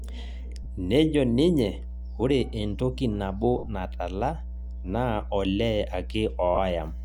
Nejo ninje ore entoki nabo natala naa olee ake ooyam